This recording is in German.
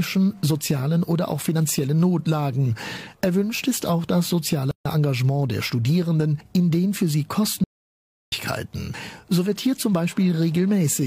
sozialen oder auch finanziellen Notlagen. Erwünscht ist auch das soziale Engagement der Studierenden in den für sie kostenlosen Räumlichkeiten. So wird hier zum Beispiel regelmäßig